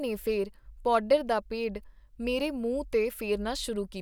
ਨੇ ਫੇਰ ਪੌਡਰ ਦਾ ਪੇਡ ਮੇਰੇ ਮੂੰਹ ਤੇ ਫੇਰਨਾ ਸ਼ੁਰੂ